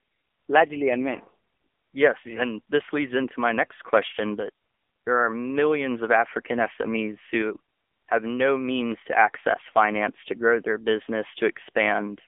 largely unmet. Yes, and this leads into my next question, but there are millions of African SMEs who have no means to access finance to grow their business, to expand,